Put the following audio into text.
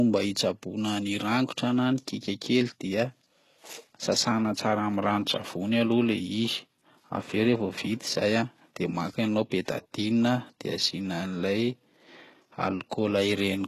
Fomba hitsaboana ny rangotra na ny kika kely dia: sasana tsara amin'ny ranon-tsavony aloha lay izy, avy eo raha vao vita zay a de maka ianao bétadina de asiana an'ilay alikaola ireny